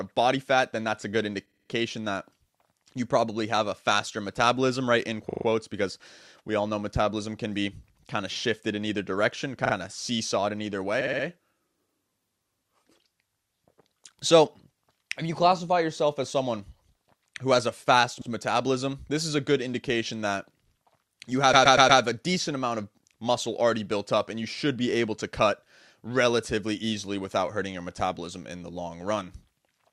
of body fat, then that's a good indication that you probably have a faster metabolism, right? In quotes, because we all know metabolism can be kind of shifted in either direction, kind of seesawed in either way. So, if you classify yourself as someone who has a fast metabolism, this is a good indication that you have a decent amount of muscle already built up and you should be able to cut relatively easily without hurting your metabolism in the long run.